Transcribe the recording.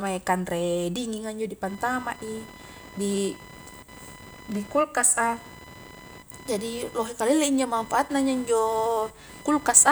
mae kanre dinginga injo dipantama di, di kulkas a, jadi lohe kalelle injo manfaatna injo njo kulkas